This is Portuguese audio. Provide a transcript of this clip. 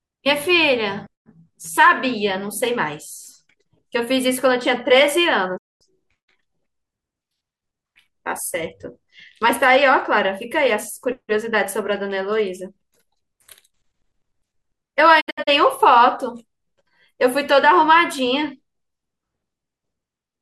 Minha filha, sabia, não sei mais. Que eu fiz isso quando eu tinha 13 anos. Tá certo. Mas tá aí, ó, Clara, fica aí essas curiosidades sobre a dona Heloísa. Eu ainda tenho foto. Eu fui toda arrumadinha.